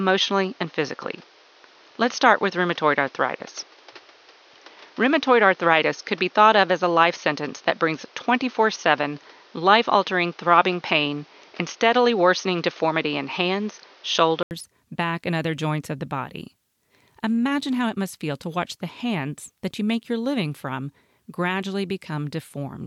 emotionally and physically. Let's start with rheumatoid arthritis. Rheumatoid arthritis could be thought of as a life sentence that brings 24 7, life altering throbbing pain and steadily worsening deformity in hands, shoulders, back, and other joints of the body. Imagine how it must feel to watch the hands that you make your living from gradually become deformed.